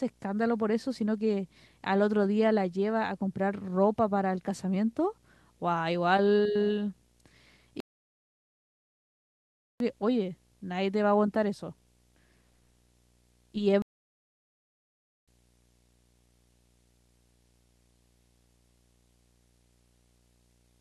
escándalo por eso, sino que al otro día la lleva a comprar ropa para el casamiento. Guau, igual. Y, que, oye, nadie te va a aguantar eso. Y es